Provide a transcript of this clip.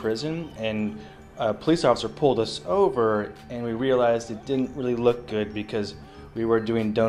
prison, and a police officer pulled us over, and we realized it didn't really look good because we were doing donuts